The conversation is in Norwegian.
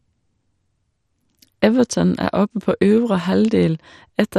Everton er oppe på øvre halvdel, etter